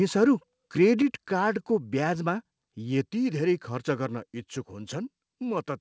मानिसहरू क्रेडिट कार्डको ब्याजमा यति धेरै खर्च गर्न इच्छुक हुन्छन्, म त